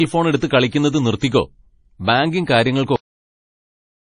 Phone എടുത്ത് കളിക്കുന്നത് നിർത്തിക്കോ. ബാങ്കിംഗ് കാര്യങ്ങൾക്ക് ഉപയോഗിക്കുന്നതാ